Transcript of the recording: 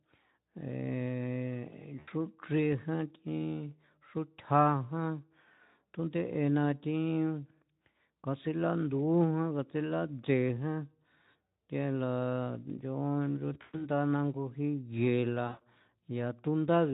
xrochrin jan thi xrothja jan, tunde'e na thi gaselandu jan, gatsela tsee jan, thela nchon nchon tunda na nguji genla yaa tunda